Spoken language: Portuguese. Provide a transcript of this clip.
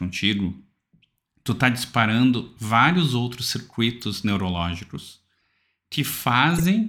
contigo, tu tá disparando vários outros circuitos neurológicos que fazem